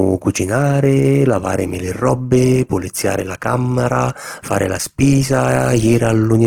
cucinari, lavàrimi li robbi, puliziari la càmmara, fari la spisa, jiri a